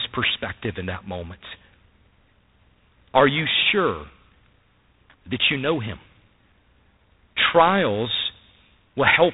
perspective in that moment. Are you sure that you know him? Trials will help